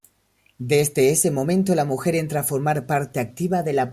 Desde ese momento la mujer entra a formar parte activa de la